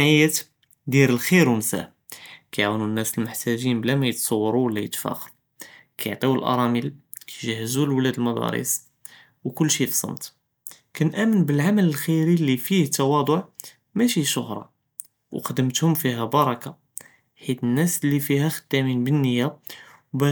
ג׳מעיה דיר אלח׳יר ונסאה כיאעוונו אלנאס אלמִחְתאג׳ין בלא מיתצוורו ולא יתפאח׳רו וכיאעטיו לאראמל וכיהג׳זו אלולאד ללמדארס וכלשי פצמת, כנאמן בלעמל אלח׳ירי לי פיה תואצ׳ע משי שהְרַה וכּדמתהום פיהא ברכה חית אלנאס לי פיהא חְדאמין בנִיָה ובאג׳ין